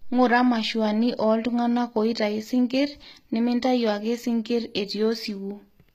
ngura mashuani oltungana loitayu sikirr, nimintayu ake sinkir etii osiwuo